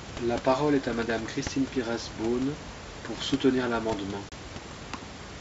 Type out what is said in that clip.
La parole est à Madame Christine Pires Beaune, pour soutenir l’amendement.